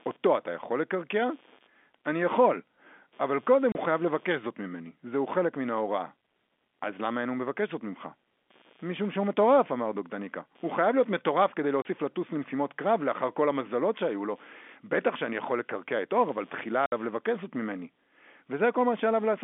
אותו אתה יכול לקרקע? אני יכול, אבל קודם הוא חייב לבקש זאת ממני, זהו חלק מן ההוראה. אז למה אין הוא מבקש זאת ממך? משום שהוא מטורף, אמר דוגדניקה. הוא חייב להיות מטורף כדי להוסיף לטוס למשימות קרב לאחר כל המזלות שהיו לו. בטח שאני יכול לקרקע את אור, אבל תחילה עליו לבקש זאת ממני. וזה כל מה שעליו לעשות